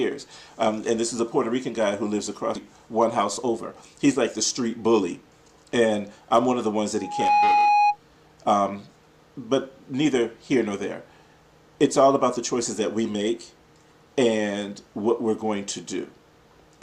years. Um, and this is a Puerto Rican guy who lives across one house over. He's like the street bully, and I'm one of the ones that he can't bully. Um, but neither here nor there it's all about the choices that we make and what we're going to do.